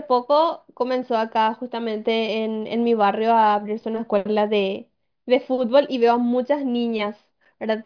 poco comenzó acá justamente en, en mi barrio a abrirse una escuela de, de fútbol y veo a muchas niñas, ¿verdad?